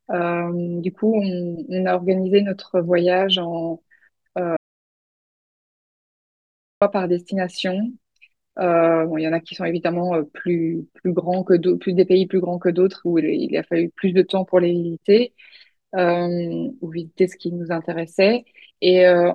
Euh, du coup, on, on a organisé notre voyage en euh, mois par destination. Euh, bon, il y en a qui sont évidemment euh, plus, plus grands que d'autres, plus des pays plus grands que d'autres où il, il a fallu plus de temps pour les visiter euh, ou visiter ce qui nous intéressait. Et euh,